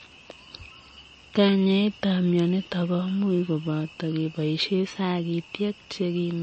Kanyaet ap mionitok komuuch kopotoo kebaishee sakitiek chekimeen